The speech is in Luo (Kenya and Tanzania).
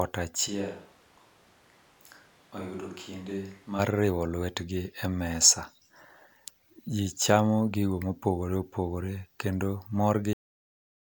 ot achiel oyudo kinde mar riwo lwetgi e mesa. Ji chamo gigo ma opogore opogore, kendo mor gi